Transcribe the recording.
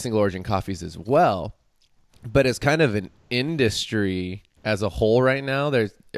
single origin coffees as well. But as kind of an industry as a whole right now, there's er,